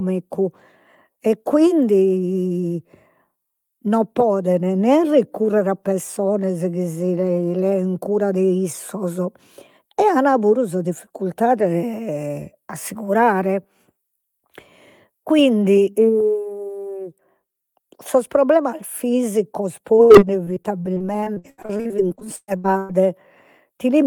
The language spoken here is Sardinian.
economicu, e quindi non poden nè recurrer a pessonas chi si lên cura de issos a an puru sa difficultade a si curare, quindi sos problemas fisicos chi poi inevitabbilmente arrivin cun s'edade ti